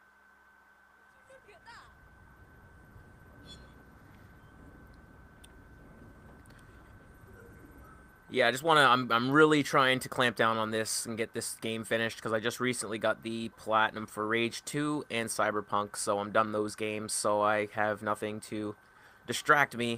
yeah, I just want to. I'm, I'm really trying to clamp down on this and get this game finished because I just recently got the platinum for Rage 2 and Cyberpunk, so I'm done those games, so I have nothing to distract me